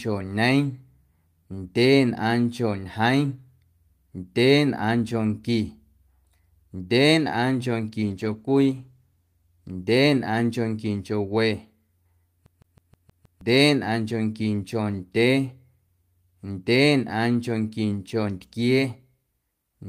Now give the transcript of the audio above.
ñeeⁿ ndyeenꞌaaⁿncho ñjeeⁿ, ndyeenꞌaaⁿnchonqui, ndyeenꞌaaⁿnchonquincho cwii, ndyeenꞌaaⁿnchonquincho we, ndyeenꞌaaⁿnchonquincho ndyee, ndyeenꞌaaⁿnchonquincho ntquiee,